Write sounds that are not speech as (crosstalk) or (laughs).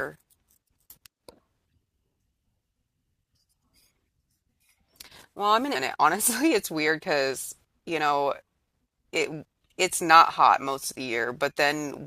Well, I'm in and it, honestly, (laughs) it's weird because, you know, it it's not hot most of the year, but then